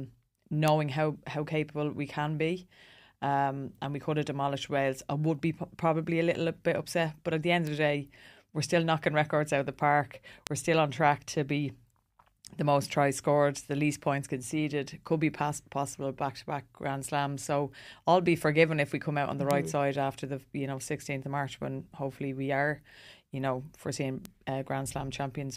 knowing how, how capable we can be, um, and we could have demolished Wales, I would be p- probably a little bit upset. But at the end of the day, we're still knocking records out of the park. We're still on track to be the most tries scored, the least points conceded, could be possible back to back Grand Slams. So I'll be forgiven if we come out on the mm-hmm. right side after the you know sixteenth of March when hopefully we are, you know, foreseeing uh, Grand Slam champions.